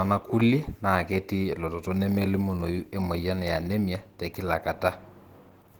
kulie na ketii elototo nemelimunoyu emoyian eanemia tekila kataa.